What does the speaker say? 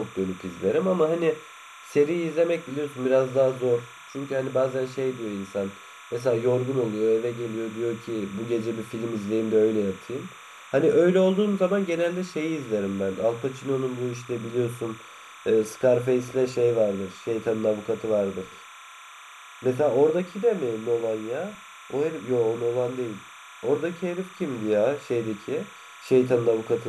çok dönüp izlerim ama hani seri izlemek biliyorsun biraz daha zor. Çünkü hani bazen şey diyor insan mesela yorgun oluyor eve geliyor diyor ki bu gece bir film izleyeyim de öyle yatayım. Hani öyle olduğum zaman genelde şeyi izlerim ben. Al Pacino'nun bu işte biliyorsun e, Scarface'le şey vardır. Şeytanın Avukatı vardır. Mesela oradaki de mi Nolan ya? O herif, yo o Nolan değil. Oradaki herif kimdi ya şeydeki? Şeytanın avukatında